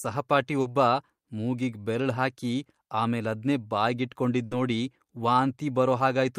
ಸಹಪಾಠಿ ಒಬ್ಬ ಮೂಗಿಗ್ ಬೆರ್ಳ್ ಹಾಕಿ ಆಮೇಲದ್ನೇ ಬಾಯ್ಗಿಟ್ಕೊಂಡಿದ್ನೋಡಿ ವಾಂತಿ ಬರೋ ಹಾಗಾಯ್ತು